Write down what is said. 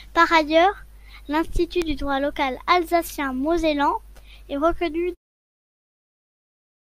Par ailleurs, l’Institut du droit local alsacien-mosellan est reconnu d’intérêt public.